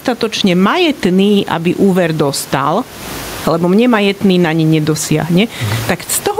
dostatočne majetný, aby úver dostal, lebo mne majetný na ne nedosiahne, mhm. tak z toho